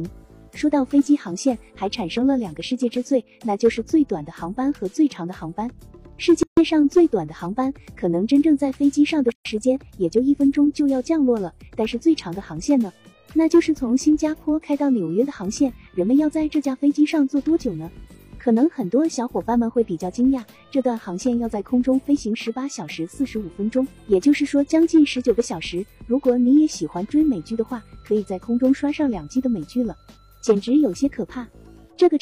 说到飞机航线，还产生了两个世界之最，那就是最短的航班和最长的航班。世界上最短的航班，可能真正在飞机上的时间也就一分钟就要降落了。但是最长的航线呢，那就是从新加坡开到纽约的航线。人们要在这架飞机上坐多久呢？可能很多小伙伴们会比较惊讶，这段航线要在空中飞行十八小时四十五分钟，也就是说将近十九个小时。如果你也喜欢追美剧的话，可以在空中刷上两季的美剧了，简直有些可怕。这个